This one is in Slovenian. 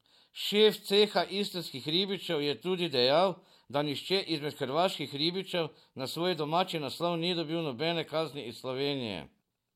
Šef ceha istrskih ribičev je tudi dejal, da nihče izmed hrvaških ribičev na svoj domači naslov ni dobil nobene kazni iz Slovenije.